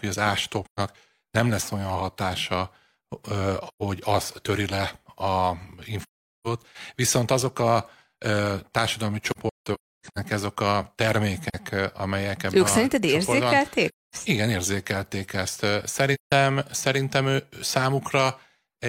hogy az ástopnak nem lesz olyan hatása, hogy az töri le a inflációt, viszont azok a társadalmi csoportok, akiknek ezek a termékek, amelyek ebben Ők a szerinted csoportban... érzékelték ezt? Igen, érzékelték ezt. Szerintem, szerintem ő, számukra egy